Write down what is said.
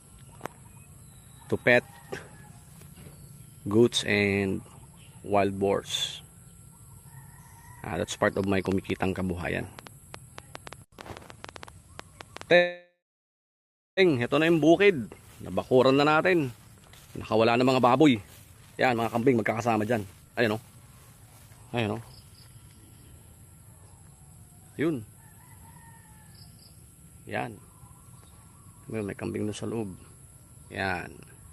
to pet goats and wild boars. Uh, that's part of my kumikitang kabuhayan. Teng, ito na yung bukid. Nabakuran na natin. Nakawala na mga baboy. Yan, mga kambing magkakasama dyan. Ayan o. Ayan o. Yun. Yan. May, may kambing doon sa loob. Yan.